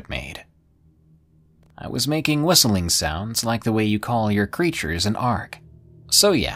it made. I was making whistling sounds like the way you call your creatures an ark. So yeah,